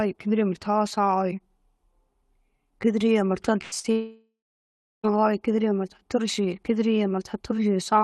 ye kîdiriĩ murta foo saã foo ye kîdiriĩ ye murta disii foo kîdiriĩ ye murta tûrusu kîdiriĩ murta tûrusu ye saã